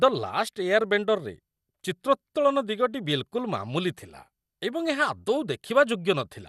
"ଦ last ଏୟାରବେଣ୍ଡର"ରେ ଚିତ୍ରୋତ୍ତୋଳନ ଦିଗଟି ବିଲ୍‌କୁଲ୍ ମାମୁଲି ଥିଲା, ଏବଂ ଏହା ଆଦୌ ଦେଖିବା ଯୋଗ୍ୟ ନଥିଲା।